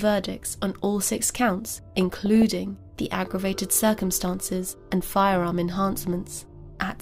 verdicts on all six counts, including the aggravated circumstances, and firearm enhancements. At